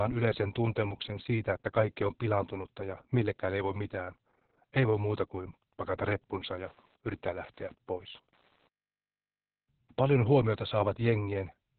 yleisen tuntemuksen siitä, että kaikki on pilantunutta ja millekään ei voi mitään. Ei voi muuta kuin pakata reppunsa ja yrittää lähteä pois. Paljon huomiota saavat jengien,